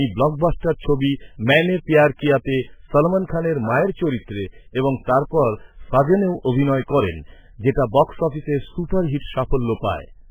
Blockbuster ছবি ম্যায়নে প্যায়ার কিয়াতে সলমন খানের মায়ের চরিত্রে এবং তারপর সাজনেও অভিনয় করেন যেটা বক্স অফিসে সুপারহিট সাফল্য পায়।